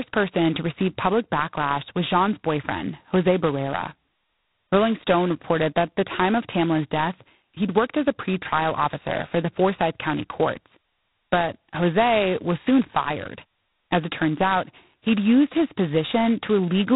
person to receive public backlash was Jean's boyfriend, Jose Barrera. Rolling Stone reported that at the time of Tamla's death, he'd worked as a pretrial officer for the Forsyth County courts. But Jose was soon fired. As it turns out, he'd used his position to illegally